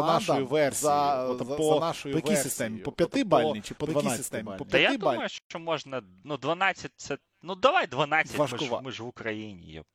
командам за за, за нашою версією. От по по якій системі? По 5-бальній чи по 12-бальній? Та я думаю, що можна. Ну, 12 це. Ну, давай 12, ми ми ж в Україні.